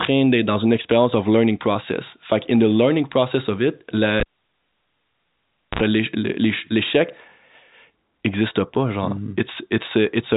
train d'être dans une expérience of learning process. Fait que in the learning process of it, le, l'échec existe pas, genre. Mm-hmm. it's, it's, a, it's a